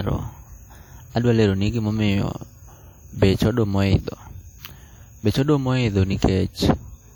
adwa leroni gimomiyo bech oduma oidho. Bech oduma oidho nikech